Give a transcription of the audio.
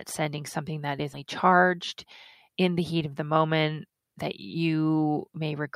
sending something that is charged, in the heat of the moment that you may regret